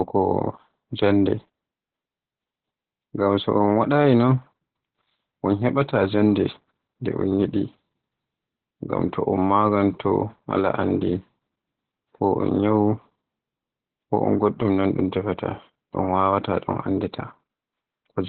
ko jannde, ngam to un waɗaata non un heɓaata jannde ngam to un maganto, ala'andi goɗɗum ñyawu ko un goɗɗum non un tefaata un wawaata un anndita ki